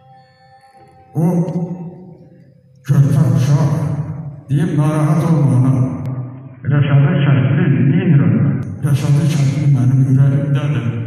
O, körpə uşaq, deyib narahat olma ana, Rəşadət Şəklin neyinir onu? Rəşadət Şəklin mənim ürəyimdədir.